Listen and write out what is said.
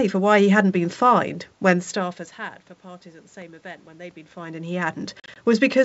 for why he hadn't been fined when staffers had for parties at the same event when they'd been fined and he hadn't was because